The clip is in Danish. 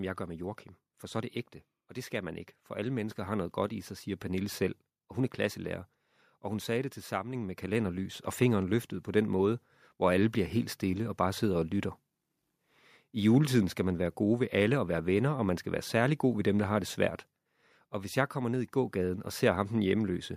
jeg gør med Joachim. For så er det ægte, og det skal man ikke. For alle mennesker har noget godt i sig, siger Pernille selv, og hun er klasselærer. Og hun sagde det til samlingen med kalenderlys, og fingeren løftede på den måde, hvor alle bliver helt stille og bare sidder og lytter. I juletiden skal man være gode ved alle og være venner, og man skal være særlig god ved dem, der har det svært. Og hvis jeg kommer ned i gågaden og ser ham den hjemløse,